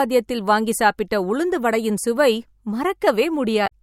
சம்பாத்தியத்தில் வாங்கி சாப்பிட்ட உளுந்து வடையின் சுவை, மறக்கவே முடியாது.